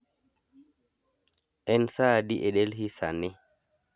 En saa adi e delhi sani